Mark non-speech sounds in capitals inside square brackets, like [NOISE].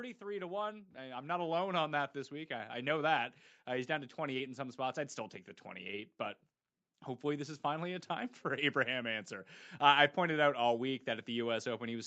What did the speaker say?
33 to 1. I, am not alone on that this week. I, I know that. Uh, he's down to 28 in some spots. I'd still take the 28, but Hopefully, this is finally a time for [LAUGHS] Abraham Ancer. Uh, I pointed out all week that at the U.S. Open, he was